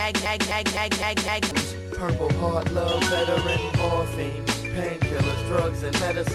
wounds, purple heart, love, veteran, morphine painkillers, drugs, and medicine.